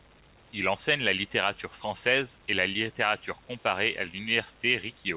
Il enseigne la littérature française et la littérature comparée à l'université Rikkyō.